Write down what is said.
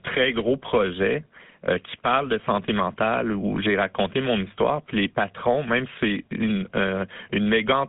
très gros projet euh, qui parle de santé mentale où j'ai raconté mon histoire. Puis les patrons, même c'est une, euh, une méga